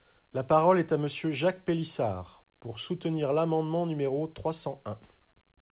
La parole est à Monsieur Jacques Pélissard, pour soutenir l’amendement numéro trois cent un.